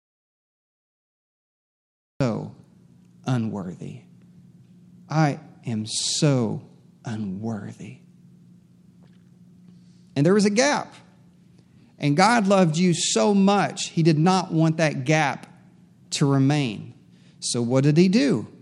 so unworthy. I am so unworthy. And there was a gap. And God loved you so much, He did not want that gap to remain. So, what did He do?